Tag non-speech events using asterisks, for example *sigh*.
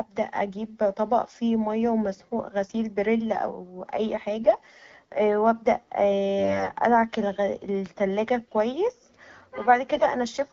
أبدا اجيب طبق فيه مايه ومسحوق غسيل بريل او اي حاجه و أبدا ادعك التلاجه كويس *noise* و بعد كدا أنشفها